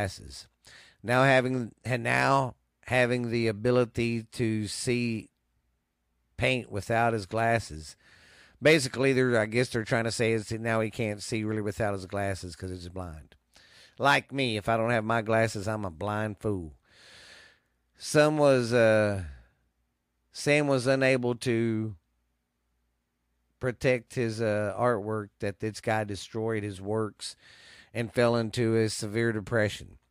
glasses. Now having now having the ability to see paint without his glasses, basically, they're I guess they're trying to say is now he can't see really without his glasses because he's blind like me. If I don't have my glasses, I'm a blind fool. Some was uh, Sam was unable to protect his uh, artwork that this guy destroyed his works and fell into a severe depression.